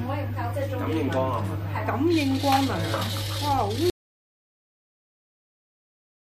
可以感應光啊能。感應光能啊！哇，好嘢